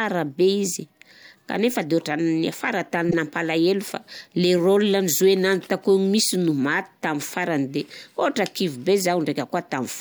be izy! Kanefa tô ohatrany niafara tamin'ny nampalahelo fa le rôle nozoenany takao mihinsy no maty tamin'ny farany de ohatrany kivy be zaho ndraika koà tamin'ny